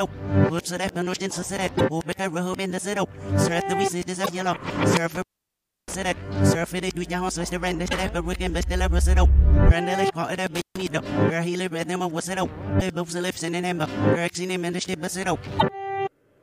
up. Put to that, but no shins to that. Who make a robe in the sit up. Surf the wheeze, deserve yellow. Surf of that. Surf it, do your house, the rent, the that, but we can best the rest it up. call it up, but meet up. Where he live, them, what's it up. Brandelish, both the lips in an ember. Rex in him, and the shit, but sit up.